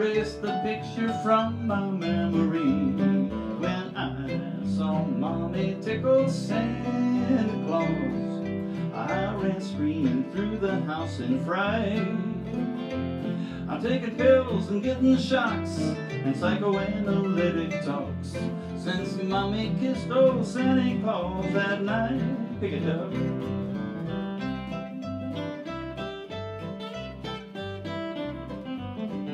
erase the picture from my memory when I saw mommy tickle Santa Claus. I ran screaming through the house in fright taking pills and getting shocks and psychoanalytic talks. Since mommy kissed old Santa Claus that night, pick it up.